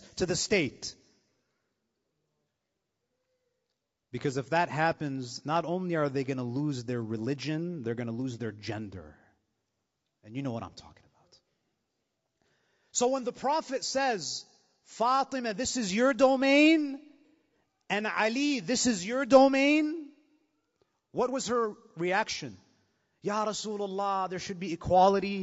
to the state. Because if that happens, not only are they going to lose their religion, they're going to lose their gender. And you know what I'm talking about. So when the prophet says, Fatima, this is your domain, and Ali, this is your domain? What was her reaction? Ya Rasulullah, there should be equality.